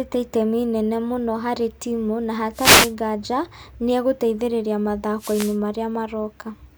itemi inene mũno harĩ timo na hatarĩ nganja nĩ egũteithĩrĩria mathako-inĩ marĩa maroka.